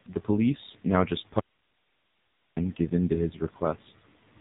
The police, now just puppets plan, give into his request.